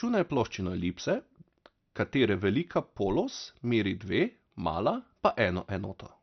ploščino elipse, katere velika polos meri dve, mala pa eno enoto.